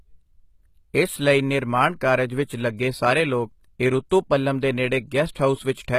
ਇਸ ਲਈ ਨਿਰਮਾਣ ਕਾਰਜ ਵਿੱਚ ਲੱਗੇ ਸਾਰੇ ਲੋਕ ਈਰੂਤੂ ਪੱਲਮ ਦੇ ਨੇੜੇ ਗੈਸਟ ਹਾਊਸ ਵਿੱਚ